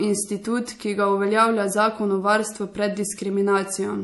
institut, ki ga uveljavlja zakon o varstvu pred diskriminacijo.